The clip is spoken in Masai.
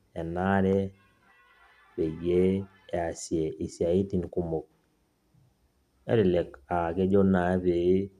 enaare peyie easie isiaitin kumok. Nelelek ah kejo naa pee